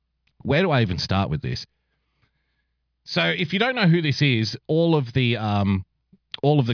Where do I even start with this? So, if you don't know who this is, all of the um, all of the